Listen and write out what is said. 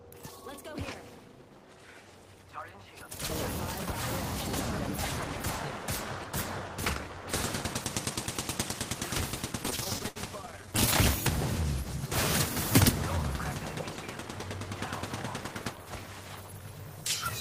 Let's go here. Charging shield.